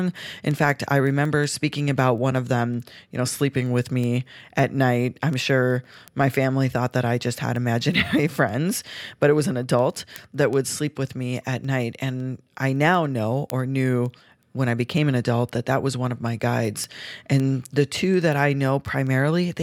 In fact, I remember speaking about one of them, you know, sleeping with me at night. I'm sure my family thought that I just had imaginary friends, but it was an adult that would sleep with me at night. And I now know or knew when I became an adult that that was one of my guides. And the two that I know primarily, they've